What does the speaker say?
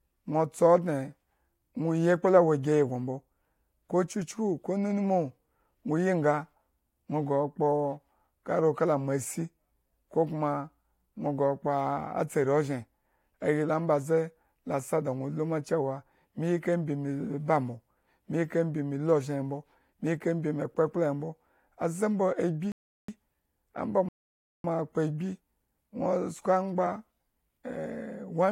nwo tso odne, nwo yi. ekpla la egi gno mbo. ko chuckku, ko numu, nwo yi nga nwo yo kpo kora. kala mo si, ko kuma atsari ozhen ahi ombaze asa da nwo lu ma cewa, nwo yi kahe mbi nwo yi kahe mbi nwo lu ozhen he mbo nwo kahe mbi mekpo ekpla he mboaze mbo agbi, omba bmo kpo agbi nwo sko angba one